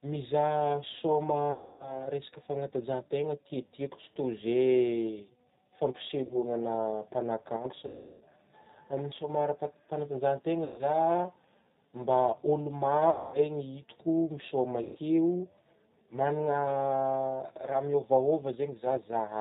Mizahà sôma resaka fanatanjahantegna tiatiako tsy tô zey fampisehoagna agna mpanakanto amin'ny sôma aram-pa-panatanjahategna zah mba ôlo maro zegny hitako misôma akeo, managna raha mihôvahôva zegny zah zahavako